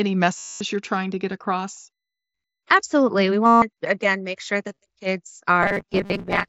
any messages you're trying to get across? Absolutely. We want to, again, make sure that the kids are giving